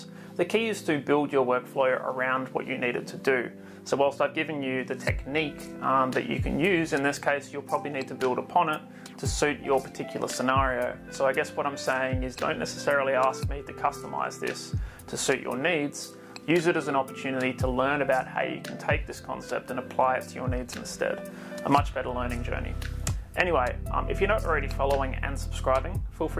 The key is to build your workflow around what you needed to do. So whilst I've given you the technique um, that you can use, in this case, you'll probably need to build upon it to suit your particular scenario. So I guess what I'm saying is don't necessarily ask me to customize this to suit your needs. Use it as an opportunity to learn about how you can take this concept and apply it to your needs instead. A much better learning journey. Anyway, um, if you're not already following and subscribing, feel free